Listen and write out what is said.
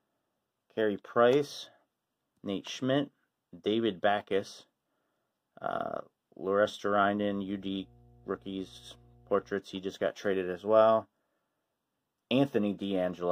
Carey Price, Nate Schmidt, David Backes, uh, Loresta UD rookies portraits. He just got traded as well. Anthony D'Angelo,